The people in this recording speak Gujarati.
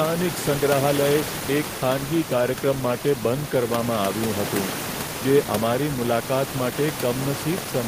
સ્થાનિક સંગ્રહાલય એક ખાનગી કાર્યક્રમ માટે બંધ કરવામાં આવ્યું હતું, જે અમારી મુલાકાત માટે કમનસીબ